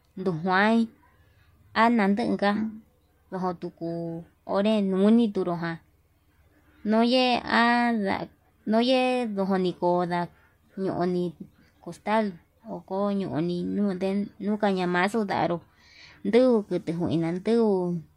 ndujuain anandunka ndojo kuu onre nune ndukuján noye anda noye ndujunikora, noni costal ho koñoni nunde nuka ñamaxuu ndanró nduu kutujuina nduu